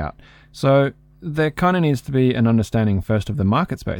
So there kind of needs to be an understanding first of the market space